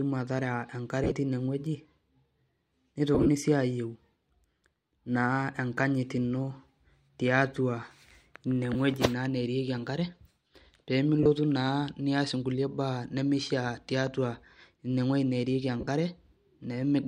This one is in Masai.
itum ataara enkare tine weji ,nitokini sii ayieu na enkanyit ino tiatua naa ineweji neerieki enkare ,pee nilotu naa nias nkulie baa tineweji neerieki enkare ,pee migil